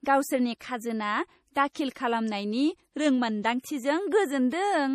गावसोरनि खाजोना दाखिल खालामनायनि रोंमोन्दांथिजों गोजोनदों।